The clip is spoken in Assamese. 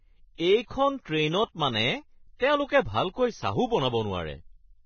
এইখন ট্ৰেইনত মানে তেওঁলোকে ভালকৈ চাহো বনাব নোৱাৰে!